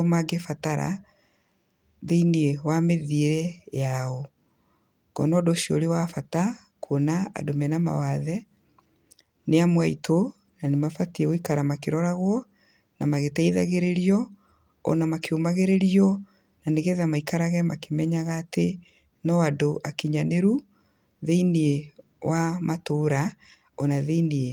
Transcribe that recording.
mangĩbatara, thĩinĩ wa mĩthiĩre yao, ngona ũndũ ũcio ũrĩ wa bata, kuona andũ mena mawathe, nĩamwe aitũ, na nĩ mabatiĩ gwĩikara makĩroragwo, na magĩteithagĩrĩrio, ona makĩũmagĩrĩrio, na nĩgetha maikarage makĩmenyaga atĩ, no andũ akinyanĩru thĩinĩ wa matũra, ona thĩinĩ